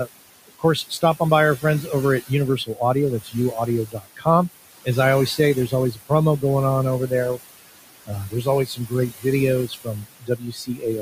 of course, stop on by our friends over at Universal Audio. That's uaudio.com. As I always say, there's always a promo going on over there. Uh, there's always some great videos from WCA